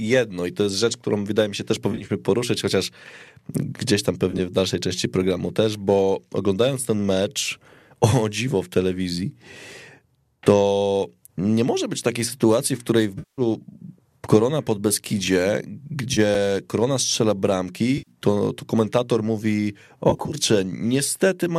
jedno i to jest rzecz, którą wydaje mi się też powinniśmy poruszyć, chociaż gdzieś tam pewnie w dalszej części programu też, bo oglądając ten mecz, o dziwo w telewizji, to nie może być takiej sytuacji, w której w meczu Korona pod Beskidzie, gdzie Korona strzela bramki, to, to komentator mówi, o kurczę, niestety